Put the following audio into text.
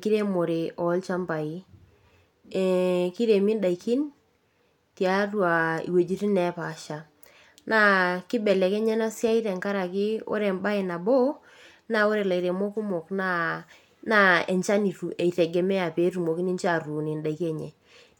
enkiremore olchambai . Ee kiremi indaikin tiatua iwuejitin neepasha , naa kibelekenya ena siai tenkaraki ore embae nabo , naa ore ilairemok kumok naa enchan itegemea peetumoki ninche atuun indaiki enye